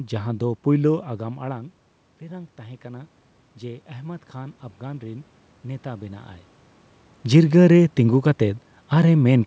ᱡᱟᱸᱦᱟᱫᱚ ᱯᱩᱭᱞᱳ ᱟᱜᱟᱢᱟᱲᱟᱝ ᱨᱮᱱᱟᱜ ᱛᱟᱸᱦᱮ ᱠᱟᱱᱟ ᱡᱮ ᱚᱦᱚᱢᱚᱫ ᱠᱷᱟᱱ ᱚᱯᱜᱟᱱᱚ ᱨᱤᱱ ᱱᱮᱛᱟ ᱵᱮᱱᱟᱜᱼᱟᱭ, ᱡᱤᱨᱜᱟᱹ ᱨᱮ ᱛᱤᱸᱜᱩ ᱠᱟᱛᱮᱭ ᱟᱨ ᱮ ᱢᱮᱱᱠᱮᱫᱟ